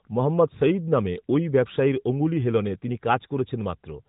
মহম্মদ সঈদ নামে, ওই ব্যবসায়ীর অঙ্গুলি হেলনে, তিনি কাজ করেছেন মাত্র